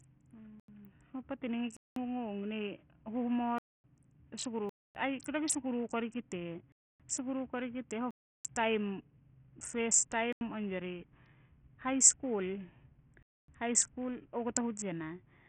ho poti ningi kingungung nii huhmoro sukuruki aii roki sukuru kori kite, sukuru kori kite ho taim, first taim ongyori high skul, owokoto hutjena,